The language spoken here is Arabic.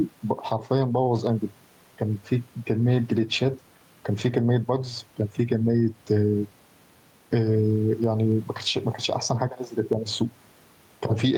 ب- حرفيا بوظ انجلر كان في كميه جليتشات كان في كميه باجز كان في كميه آه، آه، يعني ما كانتش ما كانتش احسن حاجه نزلت يعني السوق كان في